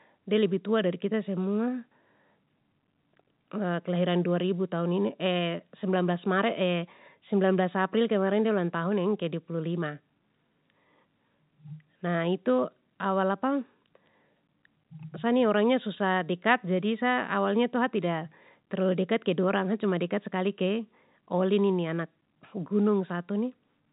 de lebih tua dari kita semua kelahiran dua ribu tahun ini sembilan belas maret sembilan belas april kemarin de ulang tahun yang kedua puluh lima. Nah itu awal sa ni orangnya susah dekat jadi sa awalnya tu ha tida terlalu dekat ke dorang ha cuma dekat sekali ke olin ini anak gunung satu ni,